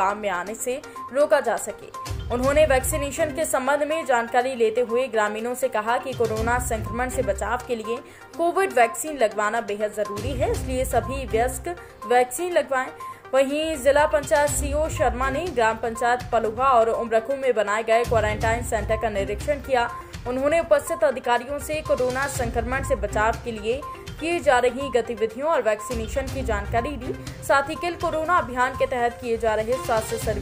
गांव में आने से रोका जा सके उन्होंने वैक्सीनेशन के संबंध में जानकारी लेते हुए ग्रामीणों से कहा कि कोरोना संक्रमण से बचाव के लिए कोविड वैक्सीन लगवाना बेहद ज़रूरी है इसलिए सभी व्यस्क वैक्सीन लगवाएं वहीं जिला पंचायत सीओ शर्मा ने ग्राम पंचायत पलुहा और उमरखू में बनाए गए क्वारंटाइन सेंटर का निरीक्षण किया उन्होंने उपस्थित अधिकारियों से कोरोना संक्रमण से बचाव के लिए किए जा रही गतिविधियों और वैक्सीनेशन की जानकारी दी साथ ही किल कोरोना अभियान के तहत किए जा रहे स्वास्थ्य सर्वे